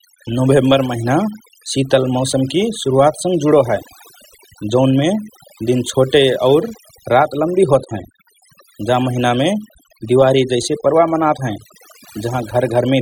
नोभेम्बर महिना शीतल मौसमकि शुरुवातसँग जुडो हए, जौनमे दिन छोटे और रात लम्बी होत हएँ । जा महिनामे दिवारी जैसे पर्व मनात हएँ, जहँ घर–घरमे